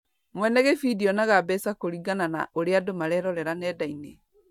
Mwene gĩbindi onaga mbeca kũringana na ũrĩa andũ marerorera nenda-inĩ.